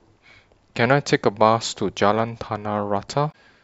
Can I Take A Bus to Jalan Tanah Rata